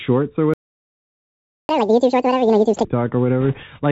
shorts or whatever, like the YouTube shorts or whatever, you know, YouTube's TikTok or whatever, like